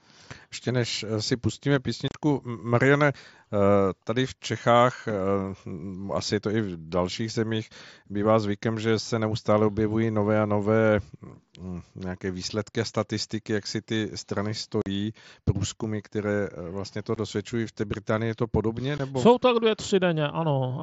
Ještě než eh, si pustíme písničku, Mariane, eh, tady v Čechách, eh, asi to i v dalších zemích, bývá zvykem, že se neustále objevují nové a nové mm, nějaké výsledky a statistiky, jak si ty strany stojí, průzkumy, které vlastně to dosvědčují. V té Británii je to podobně? Nebo... Jsou tak dvě, tři denně, ano,